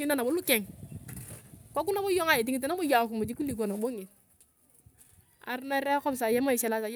itingit iyong akimuj kuliko nabo ngesi. Aruner akop sai emaisha loa saii